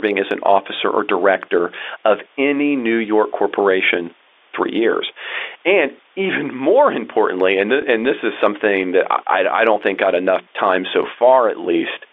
as an officer or director of any New York corporation three years. And even more importantly, and, th- and this is something that I, I don't think got enough time so far, at least,